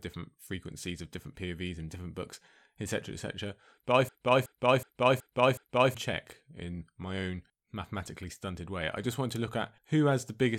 different frequencies of different POVs in different books etc., etc. But I check in my own mathematically stunted way. I just wanted to look at who has the biggest